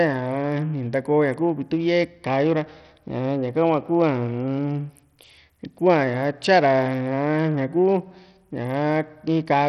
ñaa ni ntako ña kuu vitu ye´e ka´a yo ra ña ñá ka hua kua uun kuaaña tyaara ñaa ñaku ñaa in ka´a